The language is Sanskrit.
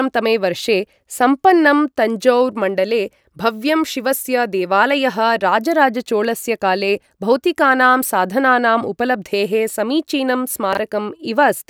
तमे वर्षे सम्पन्नं तञ्जौर् मण्डले भव्यं शिवस्य देवालयः राजराजचोलस्य काले भौतिकानां साधनानां उपलब्धेः समीचीनं स्मारकम् इव अस्ति।